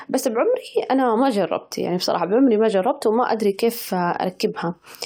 بس بعمري أنا ما جربت يعني بصراحة بعمري ما جربته، وما أدري كيف أركبها